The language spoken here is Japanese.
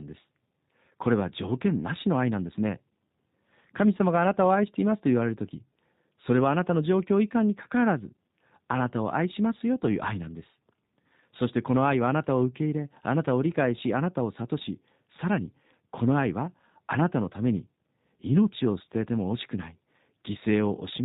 んですこれは条件なしの愛なんですね。神様があなたを愛していますと言われるとき、それはあなたの状況いかんにかかわらず、あなたを愛しますよという愛なんです。そしてこの愛はあなたを受け入れ、あなたを理解し、あなたを諭し、さらに、この愛はあなたのために命を捨てても惜しくない、犠牲を惜し